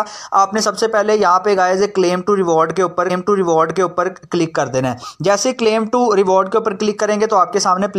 आपने सबसे पहले यहाँ पे पे गाइज क्लेम टू रिवॉर्ड के ऊपर क्लिक कर देना है जैसे क्लेम टू रिवॉर्ड के ऊपर क्लिक करेंगे तो आपके सामने